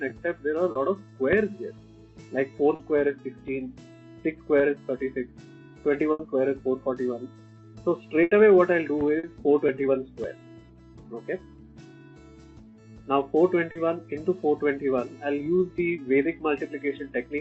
except there are a lot of squares here. Like 4 square is 16, 6 square is 36, 21 square is 441. So straight away what I'll do is 421 square. Okay. Now 421 into 421, I'll use the Vedic multiplication technique